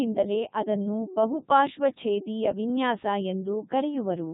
ಆದ್ದರಿಂದಲೇ ಅದನ್ನು ಬಹು ಪಾರ್ಶ್ವಛೇದೀಯ ವಿನ್ಯಾಸ ಎಂದು ಕರೆಯುವರು.